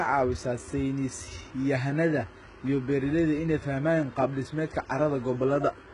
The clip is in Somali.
ka caawisaa saynis yahanada iyo beeralayda inay fahmaan qaab dhismeedka carrada gobolada